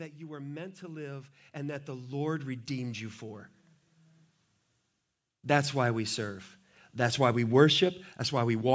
that you were meant to live and that the Lord redeemed you for. That's why we serve. That's why we worship. That's why we walk